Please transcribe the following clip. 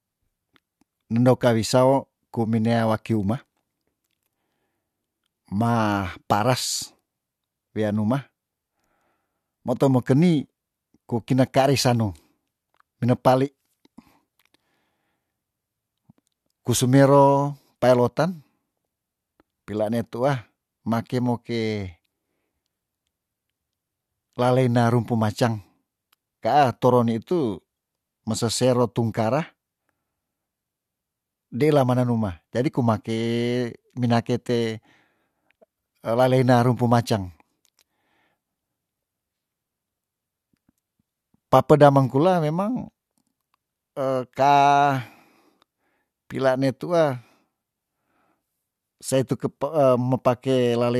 Mendo kawi sawo kumenea waki umah ma pares wian umah mo tou mekeni kukina ke arisan nou mine pali kusumero peilooten pila ne tuah make moke laleina rumpu macang kaa toro nitu mese sero tungkara ndeila mana numah jadi kumake mina kete ewailena rumpu maceng papeda mengkula memang ka pilaan ne tuah seitu kepee me pake